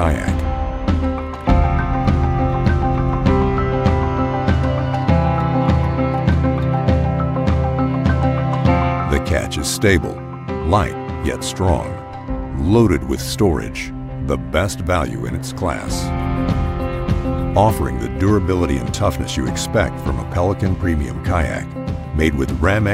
kayak. The Catch is stable, light yet strong, loaded with storage, the best value in its class. Offering the durability and toughness you expect from a Pelican premium kayak, made with RAM-X